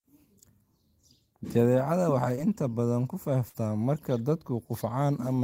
Jadeecada waxay inta badan ku faaftaa marka dadku qufacaan ama